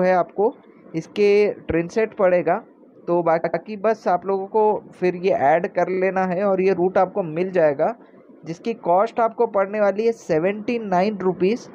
है आपको इसके ट्रेन सेट पड़ेगा तो बाकी बस आप लोगों को फिर ये ऐड कर लेना है और ये रूट आपको मिल जाएगा जिसकी कॉस्ट आपको पड़ने वाली है सेवेंटी नाइन रुपीज़